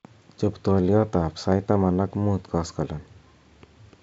chob twolyotab sait taman ak muut koskolen